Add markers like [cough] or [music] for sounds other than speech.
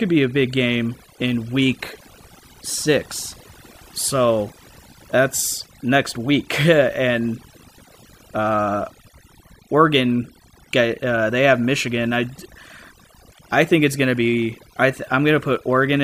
could be a big game in week six. So that's next week. [laughs] and uh, Oregon, get, uh, they have Michigan. I, I think it's going to be, I th- I'm going to put Oregon